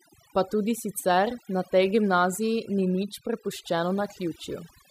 Pa tudi sicer na tej gimnaziji ni nič prepuščeno naključju.